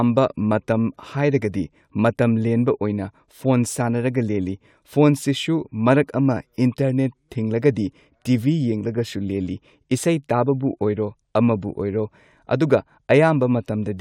ꯄꯥꯝꯕ ꯃꯇꯝ ꯍꯥꯏꯔꯒꯗꯤ ꯃꯇꯝ ꯂꯦꯟꯕ ꯑꯣꯏꯅ ꯐꯣꯟ ꯁꯥꯅꯔꯒ ꯂꯦꯜꯂꯤ꯫ ꯐꯣꯟꯁꯤꯁꯨ ꯃꯔꯛ ꯑꯃ ꯏꯟꯇꯔꯅꯦꯠ ꯊꯤꯡꯂꯒꯗꯤ ꯇꯤ ꯕꯤ ꯌꯦꯡꯂꯒꯁꯨ ꯂꯦꯜꯂꯤ꯫ ꯏꯁꯩ ꯇꯥꯕꯕꯨ ꯑꯣꯏꯔꯣ ꯑꯃꯕꯨ ꯑꯣꯏꯔꯣ ꯑꯗꯨꯒ ꯑꯌꯥꯝꯕ ꯃꯇꯝꯗꯗꯤ